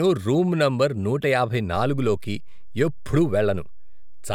room number నూట యాభై నాలుగు లోకి ఎప్పుడూ వెళ్ళను,